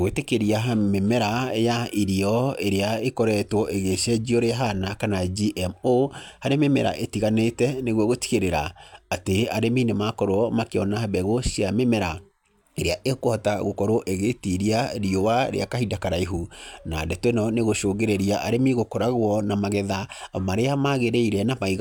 gwĩtĩkĩria mĩmera ya irio, ĩrĩa ĩkoretwo ĩgĩcenjio ũrĩa ĩhana, kana GMO, harĩ mĩmera ĩtiganĩte, nĩguo gũtigĩrĩra, atĩ arĩmi nĩ makorwo makĩona mbegũ cia mĩmera, ĩrĩa ĩkũhota gũkorwo ĩgĩtiria riũa rĩa kahinda karaihu. Na ndeto ĩno nĩ ĩgũcũngĩrĩria arĩmi gũkoragwo na magetha marĩa magĩrĩire na